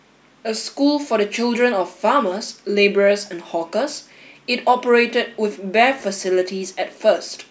a school for the children of farmers labourers and hawkers it operated with bare facilities at first